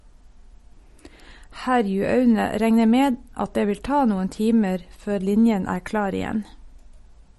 Herjuaune regner med at det vil ta noen timer før linjen er klar igjen.